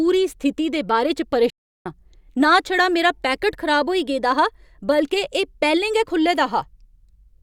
पूरी स्थिति दे बारे च परेशान आं। ना छड़ा मेरा पैकट खराब होई गेदा हा, बल्के एह् पैह्लें गै खु'ल्ले दा हा!